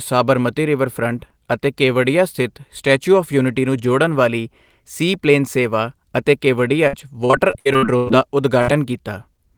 Sabarmati riverfront ਅਤੇ ਕੇਵਡੀਆ ਸਥਿਤ Statue of Unity ਨੂੰ ਜੋੜਨ ਵਾਲੀ ਸੀ ਪਲੇਨ ਸੇਵਾ ਅਤੇ ਕੇਵਡੀਆ 'ਚ ਵਾਟਰ ਏਅਰੋਡ੍ਰੋਮ ਦਾ ਉਦਘਾਟਨ ਕੀਤਾ।